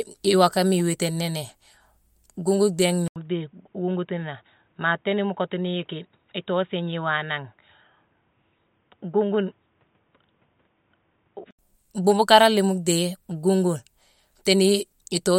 iwaakama iwiiti nini, guugune dhingh la mu déye wuugutune nangh. Maa tééni mu kottuni yicki itoo isini iwaa nangh, guungune, buubu kara la mu déye guugune tééni itoo